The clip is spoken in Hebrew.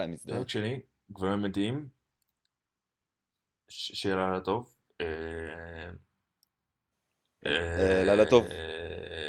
אני מזדהה. רק שני, גברים מדהים. שיהיה אמ, כן, אה, לילה טוב. לילה אה,